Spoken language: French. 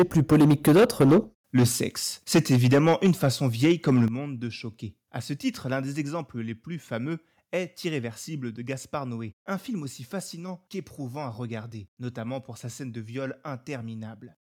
plus polémiques que d'autres, non le sexe. C'est évidemment une façon vieille comme le monde de choquer. À ce titre, l'un des exemples les plus fameux est Irréversible de Gaspard Noé, un film aussi fascinant qu'éprouvant à regarder, notamment pour sa scène de viol interminable.